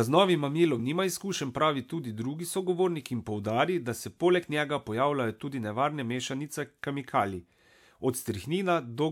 Da z novim mamilom nima izkušenj, pravi tudi drugi sogovornik in poudari, da se poleg njega pojavljajo tudi nevarne mešanice kemikalij: 'Od strihnina do